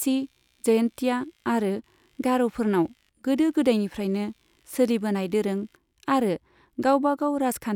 जयन्तिया आरो गार'फोरनाव गोदो गोदायनिफ्रायनो सोलिबोनाय दोरों आरो गावबागाव